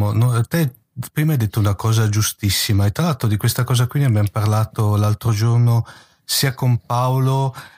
no, eh, te prima hai detto una cosa giustissima e tra l'altro di questa cosa qui ne abbiamo parlato l'altro giorno sia con Paolo